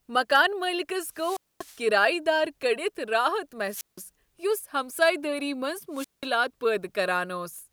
مکان مٲلکس کرایہ دار کٔڑتھ راحت محسوٗس یس ہمسایہ دٲری منٛز مشکلات پٲدٕ کران اوس۔